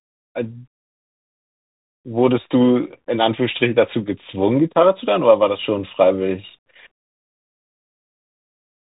äh, wurdest du in Anführungsstrichen dazu gezwungen, Gitarre zu lernen, oder war das schon freiwillig?